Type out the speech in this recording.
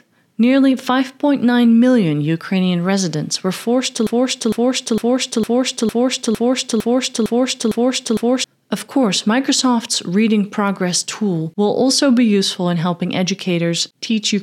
nearly 5.9 million Ukrainian residents were forced to Of course, Microsoft's Reading Progress tool will also be useful in helping educators teach